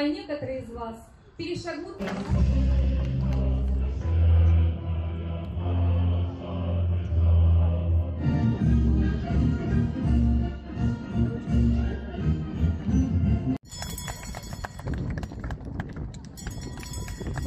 некоторые из вас перешагнут...